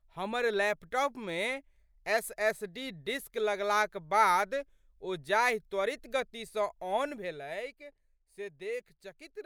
हमर लैपटॉपमे SSD. Disk लगलाक बाद ओ जाहि त्वरित गतिसँ ऑन भेलैक से देखि चकित